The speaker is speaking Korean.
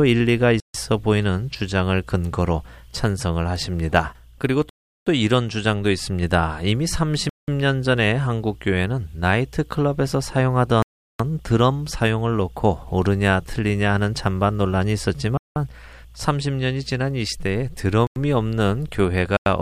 일리가 있어 보이는 주장을 근거로 찬성을 하십니다. 그리고 또 이런 주장도 있습니다. 이미 30년 전에 한국 교회는 나이트클럽에서 사용하던 드럼 사용을 놓고 옳으냐 틀리냐 하는 찬반 논란이 있었지만 30년이 지난 이 시대에 드럼이 없는 교회가